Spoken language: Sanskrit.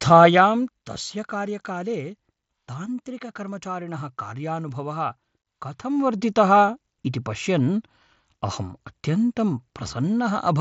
संस्थायां तस्य कार्यकाले तान्त्रिककर्मचारिणः कार्यानुभवः कथं वर्धितः इति पश्यन् अहं अत्यन्तं प्रसन्नः